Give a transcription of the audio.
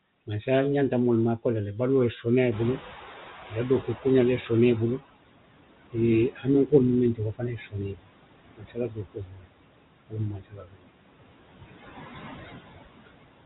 Mansa ňanta moolu maakoyi la le baluo ye sooneyaa i bulu, i la dookuu kuuňaalu ye sooneyaa i bulu, i hanmeekuolu mu minnu ti wo fanaŋ ye sooneyaa i ma. Mansa la dookuo mu wo le ti, wo loŋ mansa la dookuo ti.